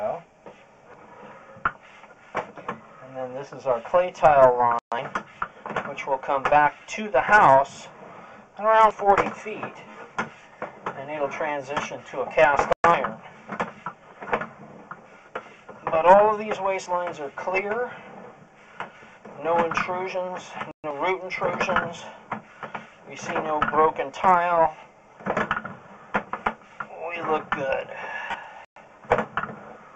tile. And then this is our clay tile line, which will come back to the house at around 40 feet. And it'll transition to a cast iron. But all of these waste lines are clear. No intrusions, no root intrusions. We see no broken tile. We look good.